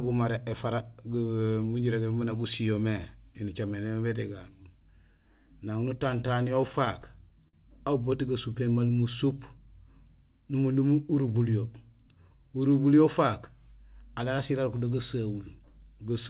mara éfara min jirogémé miin inja gusiil yo mé nicaméné boot éganul. Nang nutantaan yo ufaak aw boot gusupéén maal musup numundum urubul yo; nurubul yo ufaak; alaal asiil arok do gasehul;